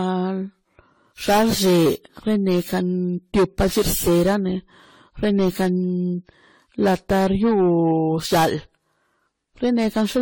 xalle rene kantiu palchisup serane rene kan lantaryu shaḻꞌ rene ganxe